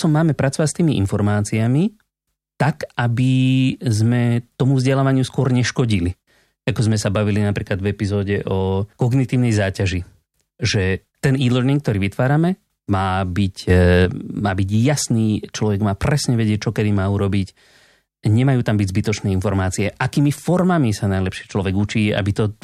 máme pracovať s tými informáciami, tak, aby sme tomu vzdelávaniu skôr neškodili. Ako sme sa bavili napríklad v epizóde o kognitívnej záťaži. Že ten e-learning, ktorý vytvárame, má byť, e, má byť jasný, človek má presne vedieť, čo kedy má urobiť, nemajú tam byť zbytočné informácie. Akými formami sa najlepšie človek učí, aby to